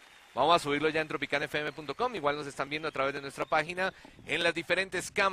Vamos a subirlo ya en TropicanaFM.com. Igual nos están viendo a través de nuestra página, en las diferentes cámaras